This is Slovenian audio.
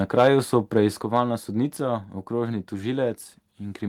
Na kraju so preiskovalna sodnica, okrožni tožilec in